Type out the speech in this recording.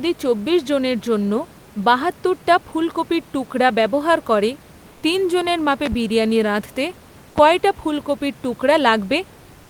যদি চব্বিশ জনের জন্য বাহাওর টা ফুলকপির টুকড়া ব্যবহার করে তিন জনের মাপে বিরিয়ানি রাধঁতে কয়টা ফুলকপির টুকড়া লাগবে?